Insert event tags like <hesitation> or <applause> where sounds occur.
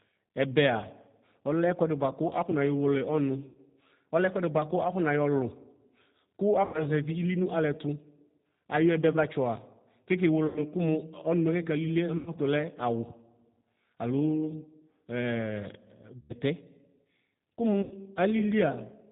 ɛbɛa ɔlɛ ɛkʋɛdi bʋakʋ akɔ nayɔ wele ɔnʋ ɔlɛ ɛkʋɛdi bʋakʋ akɔnayɔlʋ kʋ akɔnazɛvi ili nalʋɛtʋ ayɔ ɛbevlatsɔa keke wele kʋmʋ ɔnʋɛ kɛka lili ɔmakʋlɛ awʋ alo <hesitation> bɛtɛ kʋ mʋ alilia